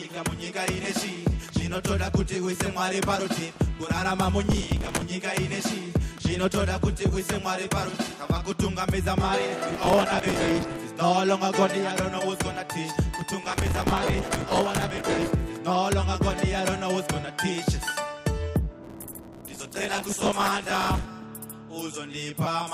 munyika ineshini zvinotoda kuti uise mwari parutini kurarama munyika munyika ineshini zvinotoda kuti uise mwari parutini avakutungamidza mari iowana berish no longer goni yarono wozgona tish kutungamidza mari iowana berish no longer goni yarono wozgona tish cela kusomandla uzonipha